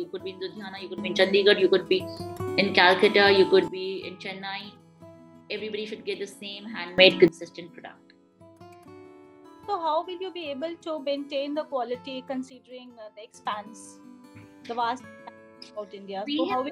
could be in Ludhiana, you could be in Chandigarh, you could be in Calcutta, you could be in Chennai. Everybody should get the same handmade, consistent product. So, how will you be able to maintain the quality considering uh, the expanse, the vast about India? We so have how will